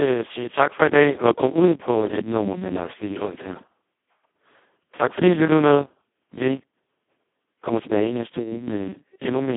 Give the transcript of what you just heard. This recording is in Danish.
øh, sige tak for i dag og gå ud på et nummer med Lars Lillehold her. Tak fordi I lyttede med. Vi kommer tilbage i næste uge med endnu